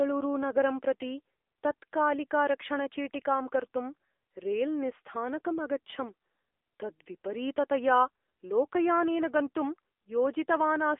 बेङ्गलूरुनगरं प्रति तत्कालिकारक्षणचीटिकां कर्तुं रेलनिस्थानकम् अगच्छम्, तद्विपरीततया लोकयानेन गन्तुं योजितवानासीत्।